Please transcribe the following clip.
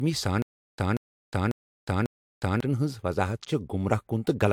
سان پروڈکٹن ہٕنٛزٕ وضاحت چھےٚ گمراہ کن تہٕ